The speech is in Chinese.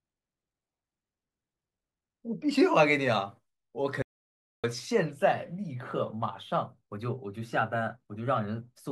我必须还给你啊！我肯现在立刻马上我就我就下单，我就让人送